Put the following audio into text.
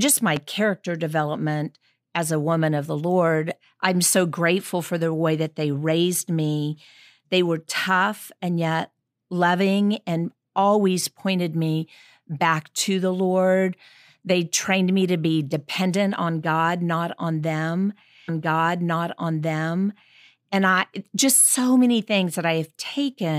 just my character development as a woman of the Lord. I'm so grateful for the way that they raised me. They were tough and yet loving and always pointed me back to the Lord. They trained me to be dependent on God, not on them. And I just so many things that I have taken